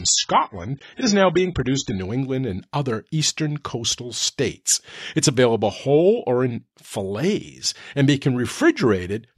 Scotland, it is now being produced in New England and other eastern coastal states. It's available whole or in fillets and can be refrigerated,